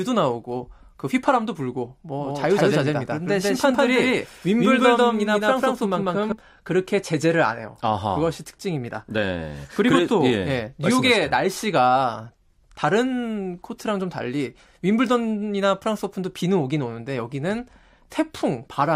나오고 그 휘파람도 불고 뭐 자유자재입니다. 그런데 심판들이 윈블덤이나 프랑스 오픈만큼 그렇게 제재를 안 해요. 아하. 그것이 특징입니다. 네. 그리고 그래, 또 예, 예, 뉴욕의 날씨가 다른 코트랑 좀 달리 윈블던이나 프랑스 오픈도 비는 오긴 오는데 여기는 태풍, 바람